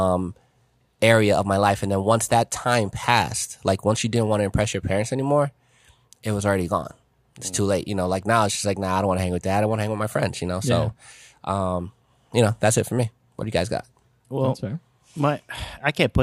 um area of my life. And then once that time passed, like once you didn't want to impress your parents anymore, it was already gone. It's too late, you know. Like now, it's just like, nah, I don't want to hang with dad. I want to hang with my friends, you know. So, um, you know, that's it for me. What do you guys got? Well, That's fair. my I can't put